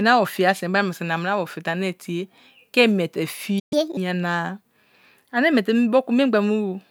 fite ane tie? Ke miite fiye yana-a. Ana miite moku mi gba me bo